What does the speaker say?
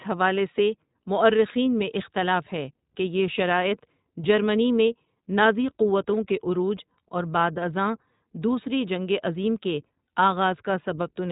حوالے سے مورخین میں اختلاف ہے کہ یہ شرائظ جرمنی میں نازی قوتوں کے عروج اور بعد ازاں دوسری جنگ عظیم کے آغاز کا سبب تو